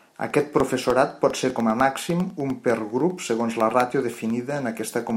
Aquest professorat pot ser com a màxim, un per grup segons la ràtio definida en aquesta